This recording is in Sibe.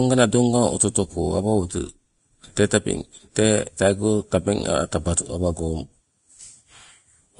awonga nadonga oto otoko awa oto tee tabeng tee teego tabeng tabatu awago